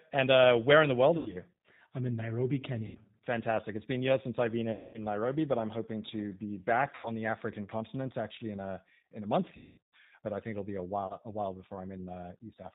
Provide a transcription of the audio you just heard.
And uh, where in the world you? I'm in Nairobi, Kenya fantastic. It's been years since I've been in, Nairobi, but I'm hoping to be back on the African continent actually in a in a month here. But I think it'll be a while a while before I'm in uh, East